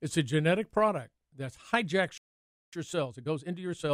it's a genetic product that hijacks your cells. It goes into your cells,